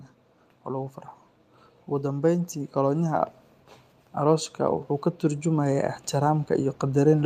ah oo lagu farxo. Ugu dambeyntii, kolonyaha arooska wuxuu ka turjumayaa ixtiraamka iyo qadarin lagu